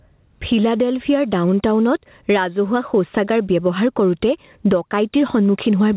ফিলাডেলফিয়াৰ ডাউনটাউনত ৰাজহুৱা শৌচাগাৰ ব্যৱহাৰ কৰোঁতে ডকাইতিৰ সন্মুখীন হোৱাৰ